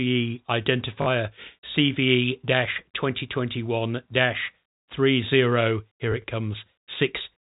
identifier CVE 2021 30. Here it comes